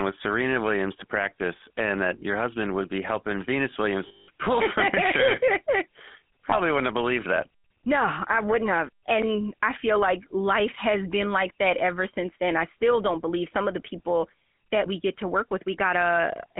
with Serena Williams to practice and that your husband would be helping Venus Williams pool furniture. Probably wouldn't have believed that. No, I wouldn't have. And I feel like life has been like that ever since then. I still don't believe some of the people that we get to work with. We got a